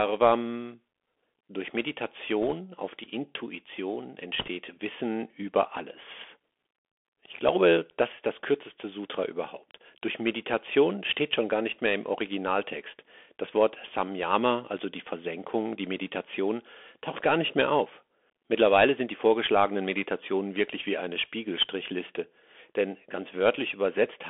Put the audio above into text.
Sarvam. Durch Meditation auf die Intuition entsteht Wissen über alles. Ich glaube, das ist das kürzeste Sutra überhaupt. Durch Meditation steht schon gar nicht mehr im Originaltext. Das Wort Samyama, also die Versenkung, die Meditation, taucht gar nicht mehr auf. Mittlerweile sind die vorgeschlagenen Meditationen wirklich wie eine Spiegelstrichliste. Denn ganz wörtlich übersetzt